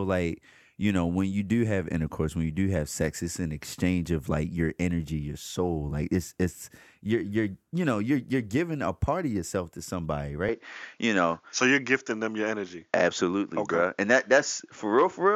like you know, when you do have intercourse, when you do have sex, it's an exchange of like your energy, your soul. Like it's it's you're you're you know, you're you're giving a part of yourself to somebody, right? You know. So you're gifting them your energy. Absolutely, okay. bro. And that that's for real, for